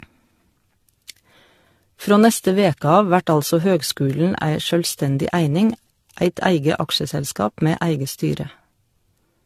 Frå neste veke av vert altså høgskulen ei sjølvstendig eining, eit eige aksjeselskap med eige styre.